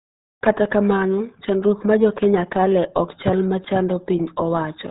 Kata kamano, chandruok ma jokenya kale ok chal ma chando piny owacho.